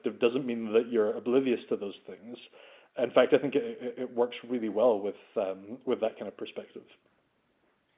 doesn't mean that you're oblivious to those things. In fact, I think it, it works really well with um, with that kind of perspective.